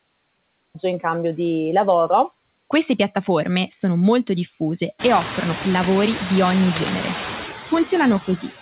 alloggio in cambio di lavoro. Queste piattaforme sono molto diffuse e offrono lavori di ogni genere. Funzionano così.